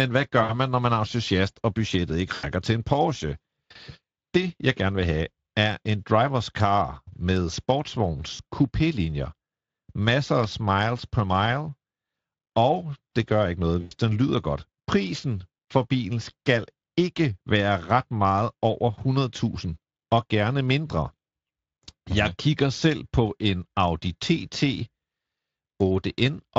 men hvad gør man, når man er entusiast og budgettet ikke rækker til en Porsche? Det, jeg gerne vil have, er en drivers car med sportsvogns coupé-linjer, masser af smiles per mile, og det gør ikke noget, den lyder godt. Prisen for bilen skal ikke være ret meget over 100.000, og gerne mindre. Jeg mhm. kigger selv på en Audi TT 8N